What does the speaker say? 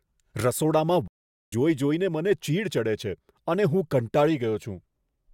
રસોડામાં જોઈ જોઈને મને ચીડ ચડે છે અને હું કંટાળી ગયો છું.